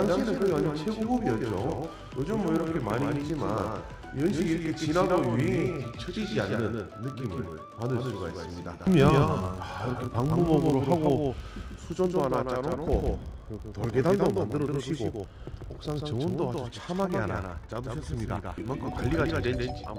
이 당시에는 거의 완전 최고급이었죠. 요즘 뭐 이렇게 많이 있지만 연 식이 이렇게 지나도 유행에 뒤처지지 않는 느낌을 받을 수가 있습니다. 그러면 아, 이렇게 방부목으로 하고 수전도 하나 짜놓고 돌계단도 만들어 두시고 옥상 정원도 아주 참하게 하나 짜두셨습니다 이만큼 관리가 잘된집